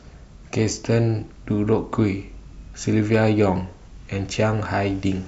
Gaston Dutronquoy Silvia Yong and Chiang Hai Ding